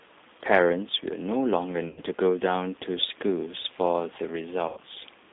parents will no longer need to go down to schools for the results